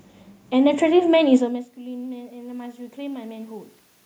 an attractive man is a masculine man and my must reclaim my manhood